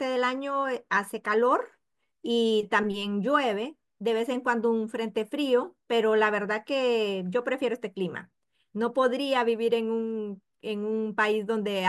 del año eh, hace calor y también llueve, de vez en cuando un frente frío, pero la verdad que yo prefiero este clima. No podría vivir en un, en un país donde